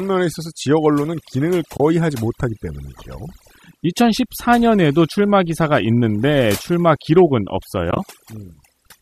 면에 있어서 지역 언론은 기능을 거의 하지 못하기 때문이죠. 2014년에도 출마 기사가 있는데 출마 기록은 없어요. 음.